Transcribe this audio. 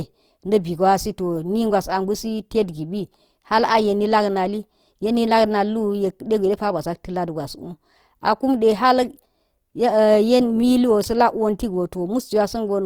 na̱ bi gwasi to nig was a ngusi tet gibi hal a yeni lak nnali, yen lak nal wu, yek de gwe bazak ta̱ lat gwas u, a kumdde hal milo sa̱ lak wantigo to mu